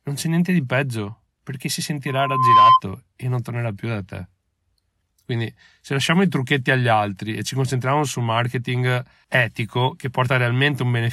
non c'è niente di peggio, perché si sentirà raggirato e non tornerà più da te. Quindi se lasciamo i trucchetti agli altri e ci concentriamo sul marketing etico che porta realmente un